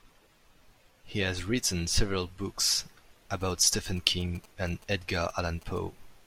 He has written several books about Stephen King and Edgar Allan Poe.